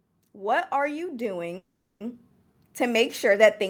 What are you doing to make sure that things like this